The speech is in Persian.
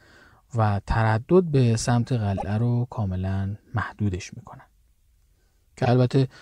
و تردد به سمت قلعه رو کاملا محدودش میکنن که البته